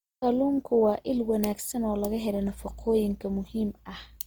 Kalluunku waa il wanaagsan oo laga helo nafaqooyinka muhiimka ah.